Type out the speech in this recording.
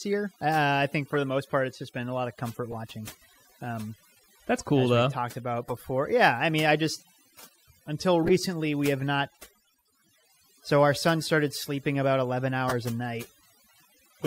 year. Uh, I think for the most part, it's just been a lot of comfort watching. Um, That's cool, though. talked about before. Yeah, I mean, I just until recently we have not. So our son started sleeping about eleven hours a night